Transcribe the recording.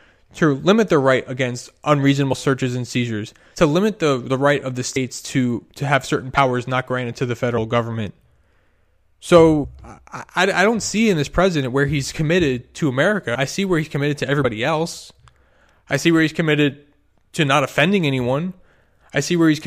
to limit the right against unreasonable searches and seizures, to limit the, the right of the states to, to have certain powers not granted to the federal government. So I, I don't see in this president where he's committed to America. I see where he's committed to everybody else. I see where he's committed to not offending anyone. I see where he's